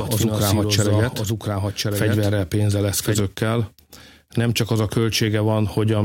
finanszírozza az ukrán hadsereget, fegyverrel, pénzzel, eszközökkel, nem csak az a költsége van, hogy